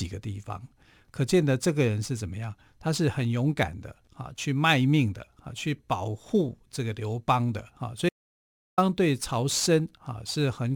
个地方，可见的这个人是怎么样？他是很勇敢的啊，去卖命的。啊，去保护这个刘邦的啊，所邦对曹参啊是很